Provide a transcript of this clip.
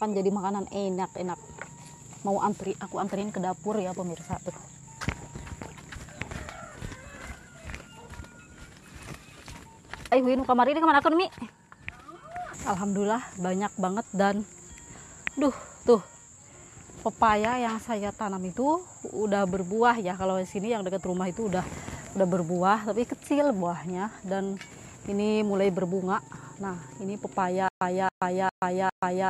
akan jadi makanan enak-enak mau antri aku anterin ke dapur ya pemirsa tuh eh Win, kamar ini kemana kan mi alhamdulillah banyak banget dan duh tuh pepaya yang saya tanam itu udah berbuah ya kalau di sini yang dekat rumah itu udah udah berbuah tapi kecil buahnya dan ini mulai berbunga nah ini pepaya